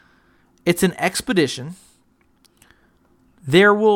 It's an expedition. There will